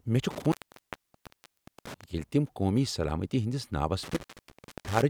مےٚ چھےٚ ییٚلہ تم قومی سلامتی ہنٛدس ناوس اظہارٕچ